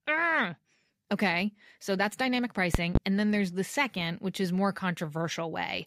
Ugh. Okay. So that's dynamic pricing. And then there's the second, which is more controversial way